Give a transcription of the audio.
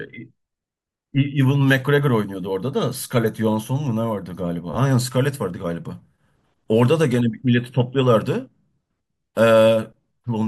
E- E, Ewan McGregor oynuyordu orada da. Scarlett Johansson mu ne vardı galiba? Aynen Scarlett vardı galiba. Orada da gene milleti topluyorlardı. Ee,